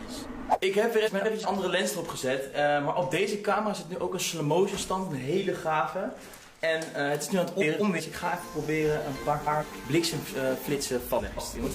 Ik heb weer eventjes mijn andere lens erop gezet. Eh, maar op deze camera zit nu ook een slow motion stand, een hele gave. En eh, het is nu aan het omweren, dus ik ga even proberen een paar bliksemflitsen vast te leggen. Jongens,